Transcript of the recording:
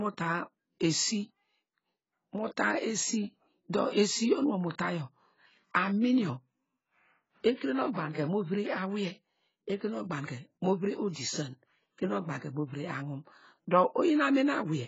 mu ta- a esi, mu ta esi dor esi yor nu wor mu ta yor anuri yor ekire nu ogbanke mo vire awiye, ekire nu ogbanke mo vire odisan ekire nu ogbanke mo vire ahumn, dor oyi anuri awiye